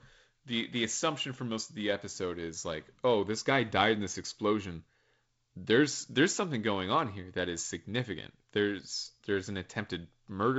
the the assumption for most of the episode is like, oh, this guy died in this explosion. There's there's something going on here that is significant. There's there's an attempted murder,